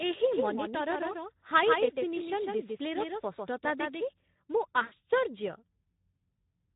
ଏହି ମନିଟର୍‌ର high definition ଡିସ୍ପ୍ଲେର ସ୍ପଷ୍ଟତା ଦେଖି ମୁଁ ଆଶ୍ଚର୍ଯ୍ୟ।